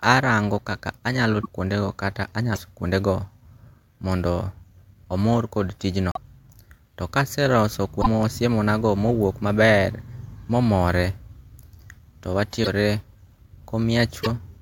arango' kaka anyalo kuondego kata anyalo loso kuondego mondo omor kod tijno ,to kase loso kuonde ma osiemonagono mouok maber momore to watiekore omiya chudo